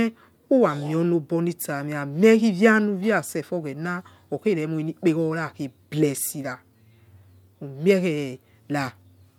uramie onobonitsa amie amie iwia nuwia self oghena okhe remoieni ikpegoro ra khebless ira umiekhia